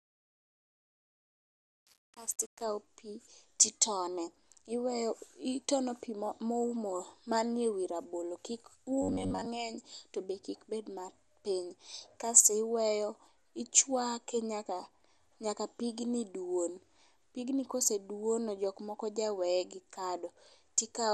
ochie gimakre maber. Kasti kawo pii titone iwe itemo pii moumo manie wii rabolo kik ume mang'eny to be kik bed mapiny kasti iweyo ichwake nyaka pigni duon. Pigni koseduono jok moko jaweye gi kado tikawo